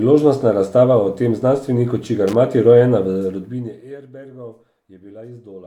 priložnostna razstava o tem znanstveniku, čigar mati, rojena v rodbini Erbergov, je bila iz Dola.